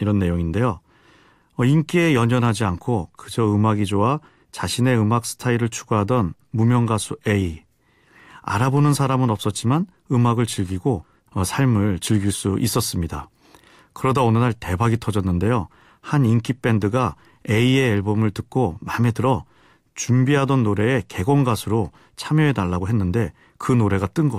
이런 내용인데요. 어, 인기에 연연하지 않고 그저 음악이 좋아 자신의 음악 스타일을 추구하던 무명 가수 A. 알아보는 사람은 없었지만 음악을 즐기고 어, 삶을 즐길 수 있었습니다. 그러다 어느 날 대박이 터졌는데요. 한 인기 밴드가 A의 앨범을 듣고 마음에 들어 준비하던 노래에 개건 가수로 참여해 달라고 했는데 그 노래가 뜬